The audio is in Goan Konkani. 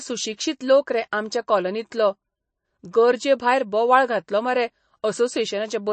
सुशिक्षीत लोक रे आमचे कॉलनींतलो. गरजेभायर बोवाळ घातलो मरे असोसियेशनाचे